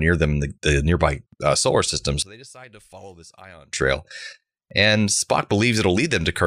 near them in the, the nearby uh, solar system. So, they decide to follow this ion trail. And Spock believes it'll lead them to Kirk